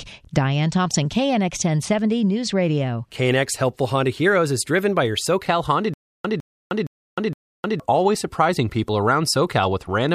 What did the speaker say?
Diane Thompson, KNX 1070 News Radio. KNX Helpful Honda Heroes is driven by your SoCal Honda always surprising people around SoCal with random